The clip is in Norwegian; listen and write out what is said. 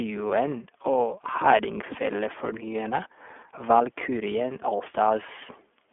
trioen og hardingfelefornyerne Valkyrien Allstars.